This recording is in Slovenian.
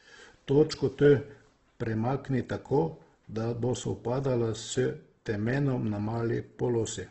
Točko T premakni tako, da bo sovpadala s temenom na mali polosi.